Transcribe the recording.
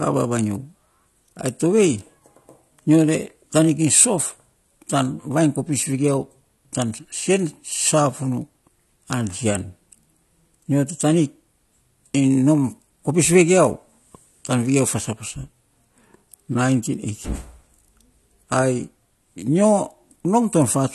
babainy yio, ai tovei nyote tanik iny sof tan vainy kopis vegiau tan sen safunuu ana jian, nyo te tanik iny nom kopis vagiau tan vegiau fa saposa naintin eitin ai nyo nom tan fatsuts